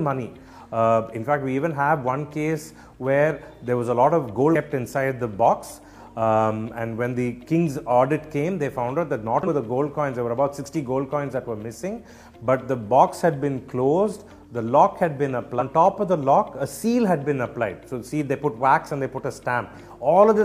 money. Uh, in fact, we even have one case where there was a lot of gold kept inside the box um, and when the king's audit came, they found out that not were the gold coins, there were about 60 gold coins that were missing, but the box had been closed, the lock had been applied, on top of the lock, a seal had been applied. So, see, they put wax and they put a stamp. All of this